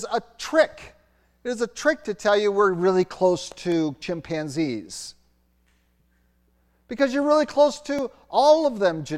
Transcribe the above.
a trick. It is a trick to tell you we're really close to chimpanzees. Because you're really close to all of them